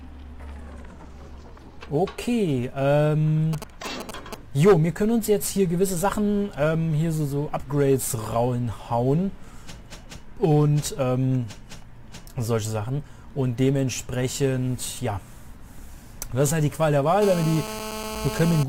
Okay, ähm... Jo, wir können uns jetzt hier gewisse Sachen, ähm, hier so, so Upgrades rauen, hauen. Und, ähm, solche Sachen. Und dementsprechend, ja, das ist halt die Qual der Wahl, wenn wir die, wir können einen